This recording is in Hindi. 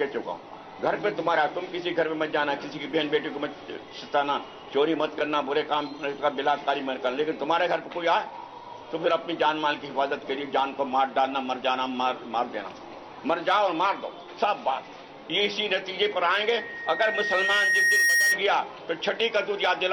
कह चुका हूँ घर पे तुम्हारा तुम किसी घर में मत जाना किसी की बहन बेटी को मत सताना चोरी मत करना बुरे काम का बिलाकारी मत करना लेकिन तुम्हारे घर पर कोई आए तो फिर अपनी जान माल की हिफाजत करिए जान को मार डालना मर जाना मार मार देना मर जाओ और मार दो सब बात ये इसी नतीजे पर आएंगे अगर मुसलमान जिस दिन बदल गया तो छठी का दूध याद